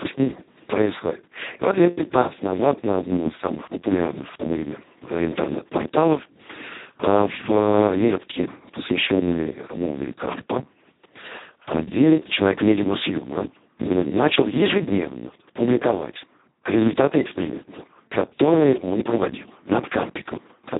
с ними происходит. И вот лет 15 назад на одном из самых популярных в то время интернет-порталов а, в а, ветке, посвященной ловле карпа, один человек, видимо, с юмором, начал ежедневно публиковать результаты эксперимента, который он проводил над карпиком,